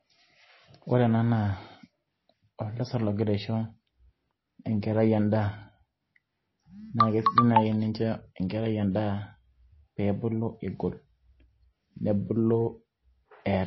ore ena naa entasat nagira aisho enkerai edaa, naa keisidai naaji tenincho enkerai edaa pee ebulu, egol, nebulu